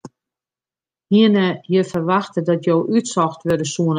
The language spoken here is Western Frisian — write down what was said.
Hiene je ferwachte dat jo útsocht wurde soene